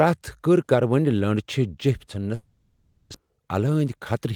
پریٚتھ كٕركروٕنۍ لٕنڈ چھِ جیپھۍ ژھننس الٲندۍ خطرٕ